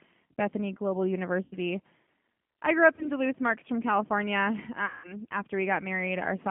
Bethany Global University. I grew up Duluth. Mark's from California. Um, after we got married our